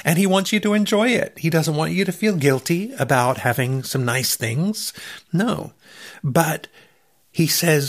and he wants you to enjoy it. He doesn't want you to feel guilty about having some nice things. No. But he says,